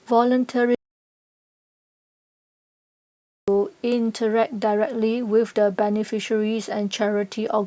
volunteerism to interact directly with the beneficiaries and charity